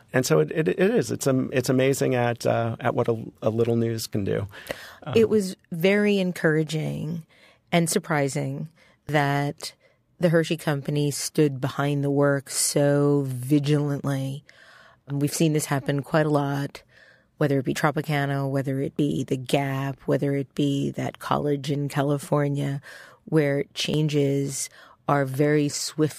and so it, it, it is. It's, um, it's amazing at, uh, at what a, a, little news can do. Um, it was very encouraging and surprising that the Hershey Company stood behind the work so vigilantly. We've seen this happen quite a lot, whether it be Tropicana, whether it be the Gap, whether it be that college in California, where changes are very